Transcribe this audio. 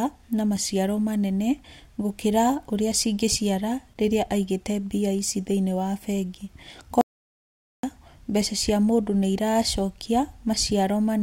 na maciaro manene, gũkĩra ũrĩa cingĩciara rĩrĩa aigĩte mbia ici thĩinĩ wa bengi, koguo mbeca cia mũndũ nĩ iracokia maciaro